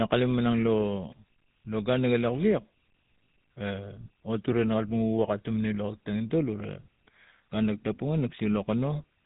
kalume minagn lo gun lak liak a otura no kalapang wok atuman tangintol una gun tapungan siak lokono